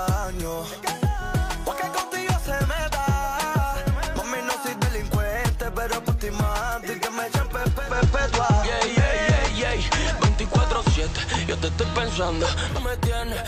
daño. Porque contigo se me da. Mami, no soy delincuente, pero por ti que me echan perpetua. 24-7, yo te estoy pensando. Mami, tú me tienes